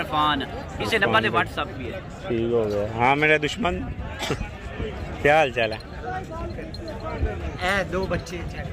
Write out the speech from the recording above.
अरफान इसे नंबर से व्हाट्सअप भी है ठीक हो गया हाँ मेरा दुश्मन क्या हाल चाल है दो बच्चे